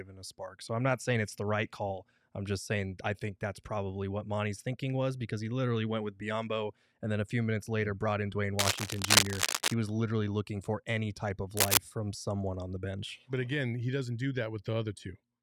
given a spark. So I'm not saying it's the right call. I'm just saying I think that's probably what Monty's thinking was because he literally went with Biyombo and then a few minutes later brought in Duane Washington Jr. He was literally looking for any type of life from someone on the bench. But again, he doesn't do that with the other two.